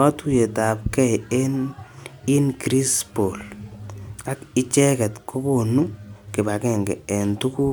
Katuyet ab kei eng in Greenspall ak.icheket kokonu kipagenge eng tukuk